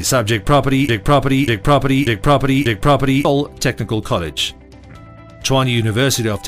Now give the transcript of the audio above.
subject property Seoul Technical College, Tshwane University of